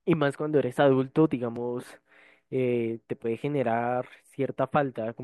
y más cuando eres adulto, digamos, eh, te puede generar cierta falta, como